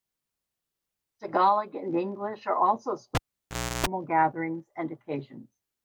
Tagalog and English are also spoken formal gatherings and occasions.